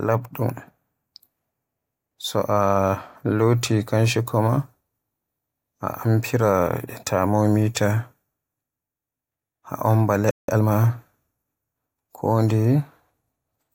labdum so a loti kanshikoma a amfirila e thermometer, a omba le'al ma